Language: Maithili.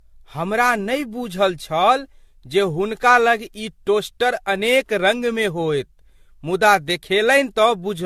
हमरा नहि बुझल छल जे हुनका लग ई टोस्टर अनेक रङ्गमे होयत मुदा, देखेलनि तँ